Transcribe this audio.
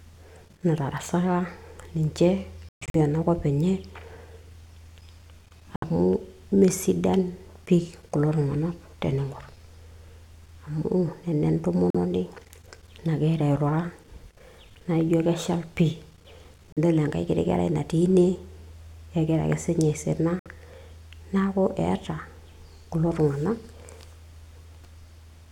natarasaka ninche ashu enakop enye amu mesidan pii kulo tung'anak tening'orr amu nena entomononi nagira airura naijo keshal pii nidol enkae kiti kerai natii ine kegira ake siinye aisina naku eeta kulo tung'anak